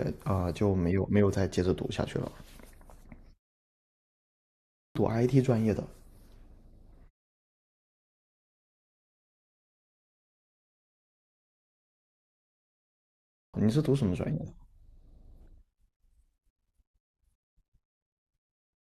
啊，就没有没有再接着读下去了。读 IT 专业的。你是读什么专业的？